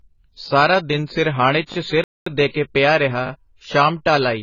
ਸਾਰਾ ਦਿਨ ਸਿਰਹਾਣੇ 'ਚ ਸਿਰ ਦੇ ਕੇ ਪਿਆ ਰਿਹਾ , ਸ਼ਾਮ ਢਲ ਆਈ